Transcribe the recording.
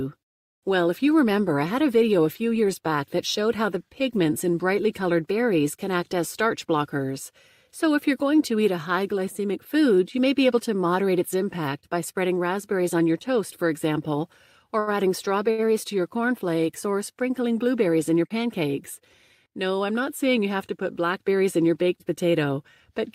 Well, if you remember, I had a video a few years back that showed how the pigments in brightly colored berries can act as starch blockers. So, if you're going to eat a high glycemic food, you may be able to moderate its impact by spreading raspberries on your toast, for example, or adding strawberries to your cornflakes, or sprinkling blueberries in your pancakes. No, I'm not saying you have to put blackberries in your baked potato, but